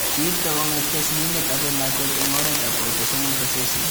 Kiipto kong'etke sigindet akoi lakwet eng' oretab autosomal recessive.